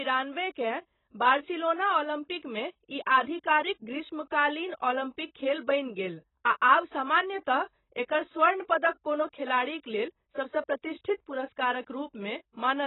बिरानबे के बार्सिलोना ओलम्पिकमे ई आधिकारिक ग्रीष्मकालीन ओलम्पिक खेल बनि गेल आ आब सामान्यतः एकर स्वर्ण पदक कोनो खेलाड़ीक लेल सबसँ प्रतिष्ठित पुरस्कारक रूपमे मानल